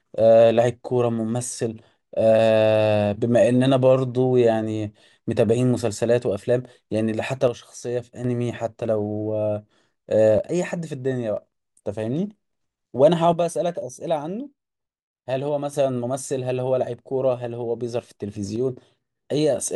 آه لاعب كوره ممثل آه بما اننا برضو يعني متابعين مسلسلات وافلام يعني حتى لو شخصيه في انمي حتى لو آه آه، اي حد في الدنيا بقى انت فاهمني وانا هقعد بقى اسالك اسئله عنه هل هو مثلا ممثل هل هو لعيب كورة هل هو بيظهر في التلفزيون أي أسئلة